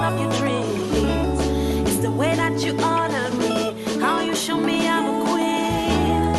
of your dreams, it's the way that you are.